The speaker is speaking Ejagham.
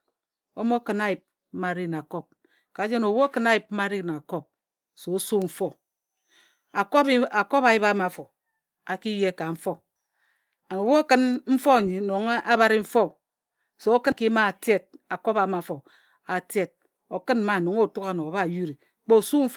ōmo kun ayip mma areh na akob, ka jen ebu okun ayip mma areh na akob, ka jen ebu okun ayip mma areh na akob, ka jen ebu okun ayip mma areh na akob se osu mfor, akob ayip ama for aki je ka mfor. Ebu okun mfor nyi nnon abare mfor se okid ka ima ated akob ama afor ated okún man nnon obuk ano aba yuri kpe osui mfor